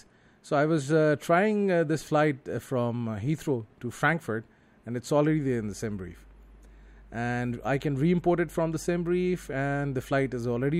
so I was uh, trying uh, this flight uh, from Heathrow to Frankfurt and it's already there in the brief. And I can re-import it from the brief, and the flight is already